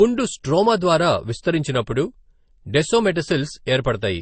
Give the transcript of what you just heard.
పుండు స్ట్రోమా ద్వారా విస్తరించినప్పుడు డెసోమెటసిల్స్ ఏర్పడతాయి.